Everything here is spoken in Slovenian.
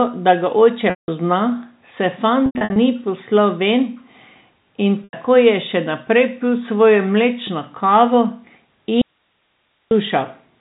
da ga oče pozna, saj fanta ni poslal ven, in tako je ta še naprej pil svojo mlečno kavo poslušal.